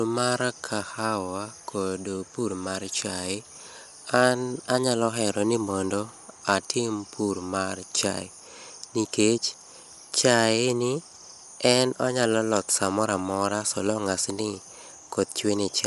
mar kahawa kod pur mar chae, an anyalo hero ni mondo atim pur mar chae. Nikech chaeni en onyalo loth samoro amora so long as ni koth chwe ni